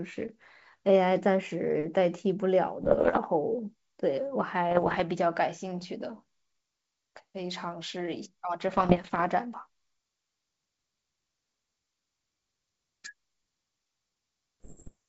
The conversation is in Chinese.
是 AI 暂时代替不了的，然后对我还我还比较感兴趣的，可以尝试一下往这方面发展吧。